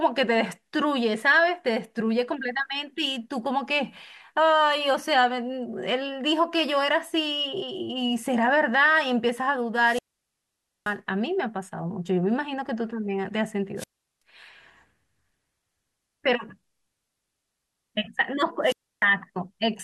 como que te destruye, ¿sabes? Te destruye completamente y tú como que, ay, o sea, ven, él dijo que yo era así y, y será verdad y empiezas a dudar mal. A mí me ha pasado mucho. Yo me imagino que tú también te has sentido Pero, exa- no, exacto,